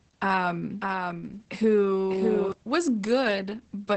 um, who was good, but